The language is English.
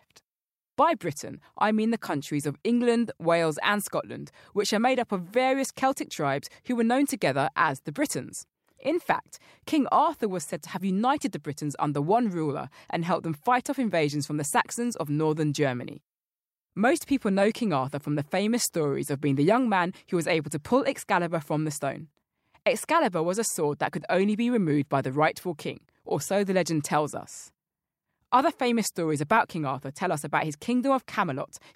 left. By Britain, I mean the countries of England, Wales, and Scotland, which are made up of various Celtic tribes who were known together as the Britons. In fact, King Arthur was said to have united the Britons under one ruler and helped them fight off invasions from the Saxons of northern Germany. Most people know King Arthur from the famous stories of being the young man who was able to pull Excalibur from the stone. Excalibur was a sword that could only be removed by the rightful king, or so the legend tells us. Other famous stories about King Arthur tell us about his kingdom of Camelot,